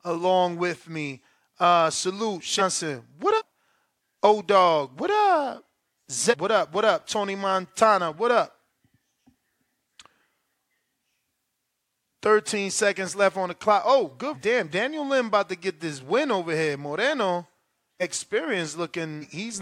along with me. Uh, salute Shake Johnson. What O Dog. What up? Zach. What up? What up? Tony Montana. What up? 13 seconds left on the clock. Oh, good Damn, Daniel Lim about to get this win over here. Moreno, experienced looking he's